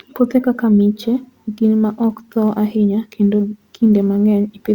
Puothe kaka miche, gin ma ok tho ahinya kendo kinde mang'eny